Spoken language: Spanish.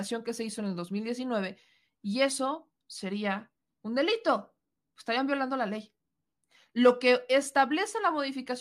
que se hizo en el 2019 y eso sería un delito. Estarían violando la ley. Lo que establece la modificación